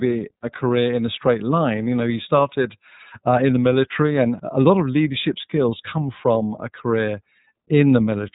be a career in a straight line. You know, he started uh, in the military, and a lot of leadership skills come from a career in the military,